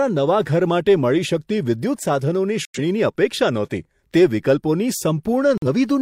નવા ઘર માટે મળી શકતી વિદ્યુત સાધનોની શ્રેણીની અપેક્ષા નહોતી તે વિકલ્પોની સંપૂર્ણ નવી